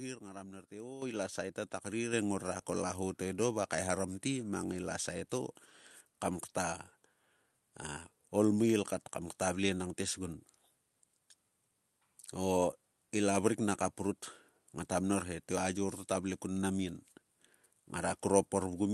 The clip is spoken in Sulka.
krir, ngara mnor te, o-ila sae ta, ta krir he ngruera kol a ho to edo va kaeharom te mang ila sae to kam kta kaolmaeil kat, kam kta vle enang tiesgun. O-ila vrik naka prut, ngata mnor he teo ayor ta vle kun mnam in. Ngara kruopor vgum